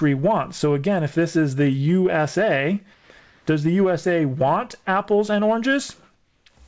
wants? So again, if this is the USA, does the USA want apples and oranges?